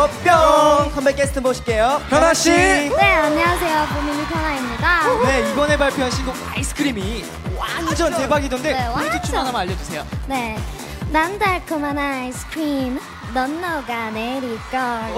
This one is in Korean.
뿅 컴백 게스트 모실게요. 현아 씨. 네 안녕하세요 고민이 현아입니다. 네 이번에 발표한 신곡 아이스크림이 완전 아, 대박이던데 네, 우리 좀 완전. 하나만 알려주세요. 네난 달콤한 아이스크림 넌 너가 내릴걸